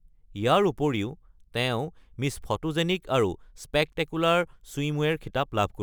ইয়াৰ উপৰিও তেওঁ miss photogenic আৰু স্পেকটেকুলাৰ ছুইমৱেৰ খিতাপ লাভ